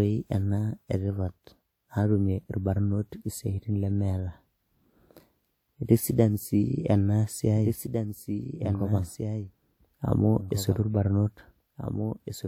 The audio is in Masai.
ena etipat natumie irbarnot isiatin lemeeta itisidan sii ena siai enkop ang amu esotu irbarnot